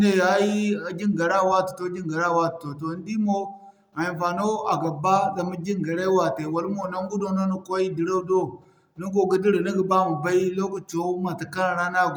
ne ay jingara wate to, jingara wate to. Toh ni di mo a hinfaano a ga ba, zama jingarey wate wala mo naŋgu do no ni koy, diraw do ni go ga dira ni ga ba ma bay lokaco matekaŋ ra a